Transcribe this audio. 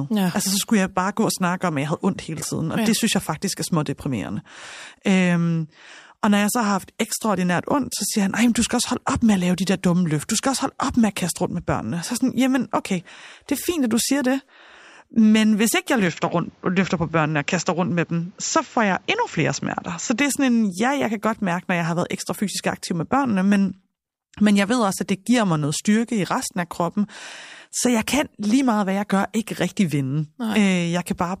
Ja. Altså, så skulle jeg bare gå og snakke om, at jeg havde ondt hele tiden. Og ja. det synes jeg faktisk er små deprimerende. Øhm, og når jeg så har haft ekstraordinært ondt, så siger han, nej, du skal også holde op med at lave de der dumme løft. Du skal også holde op med at kaste rundt med børnene. Så sådan, jamen okay, det er fint, at du siger det. Men hvis ikke jeg løfter, rundt, løfter på børnene og kaster rundt med dem, så får jeg endnu flere smerter. Så det er sådan en, ja, jeg kan godt mærke, når jeg har været ekstra fysisk aktiv med børnene, men men jeg ved også, at det giver mig noget styrke i resten af kroppen. Så jeg kan lige meget, hvad jeg gør, ikke rigtig vinde. Øh, jeg kan bare